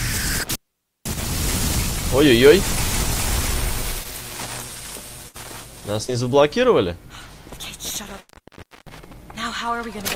Ой-ой-ой. Нас не заблокировали?